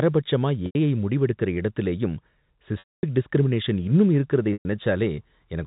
பாரபட்சமா AI முடிவெடுக்கற இடத்துலயும் systemic discrimination இன்னும் இருக்குறதை நினைச்சாலே எனக்கு